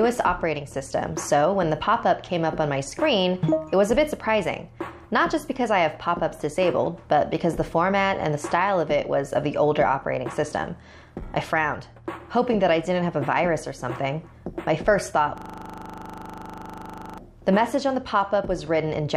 newest operating system, so when the pop-up came up on my screen, it was a bit surprising. Not just because I have pop-ups disabled, but because the format and the style of it was of the older operating system. I frowned, hoping that I didn't have a virus or something. My first thought The message on the pop-up was written in